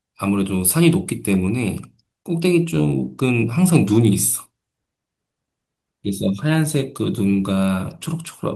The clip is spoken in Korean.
아무래도 산이 높기 때문에 꼭대기 쪽은 항상 눈이 있어. 그래서 하얀색 그 눈과 초록초록한